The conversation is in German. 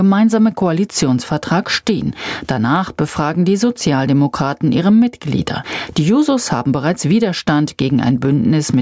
gemeinsame Koalitionsvertrag stehen. Danach befragen die Sozialdemokraten ihre Mitglieder. Die Jusos haben bereits Widerstand gegen ein Bündnis mit